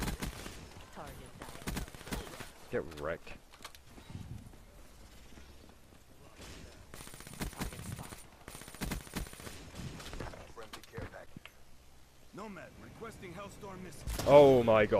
Get wrecked. Nomad requesting Hellstorm missile. Oh my god,